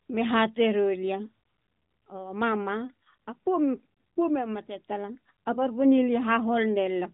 me hatero lia. o mama. a poum e mate tala. a berebana ili e hahol